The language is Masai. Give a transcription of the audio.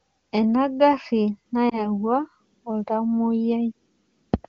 Ena garri nayawua oltamwoyiai.